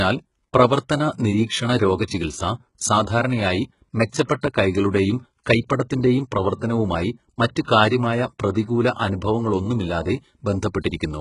പ്രവർത്തന നിരീക്ഷണ രോഗചികിത്സ സാധാരണയായി മെച്ചപ്പെട്ട കൈകളുടെയും കൈപ്പടത്തിന്റെയും പ്രവർത്തനവുമായി മറ്റ് കാര്യമായ പ്രതികൂല അനുഭവങ്ങളൊന്നുമില്ലാതെ ബന്ധപ്പെട്ടിരിക്കുന്നു.